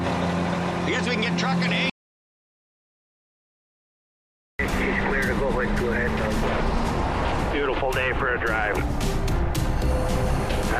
I guess we can get trucking, eh? she's clear to go, but go ahead. Beautiful day for a drive.